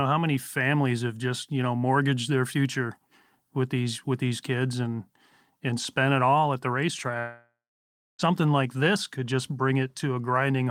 how many families have just you know mortgaged their future with these with these kids and and spent it all at the racetrack, something like this could just bring it to a grinding